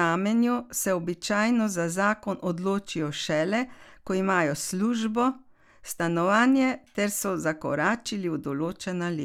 znamenju se običajno za zakon odločijo šele, ko imajo službo, stanovanje ter so zakoračili v določena